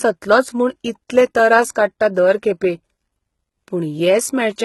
हातासतलोंच म्हूण इतले तरास काडटां दर खेपे, पूण येस मेळचना.